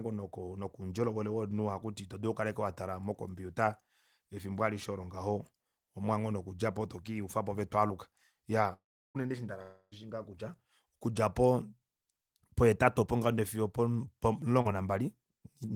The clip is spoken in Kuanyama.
ngoo noko udjolowele womunhu ohakutiwa ito dulu okula ashike watala mo computer efimbo alishe olo ngaho owapumbwa ngoo nokudjapo ove tokiiyufapo ove twaaluka iyaa unene osho ndahala unene oshosho kutya okudja pohetatu opomulongo nambali